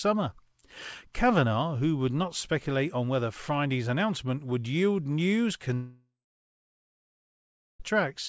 summer. Kavanagh, who would not speculate on whether Friday's announcement would yield news tracks,